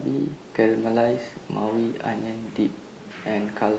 Caramelized Maui Onion Dip and Kulfi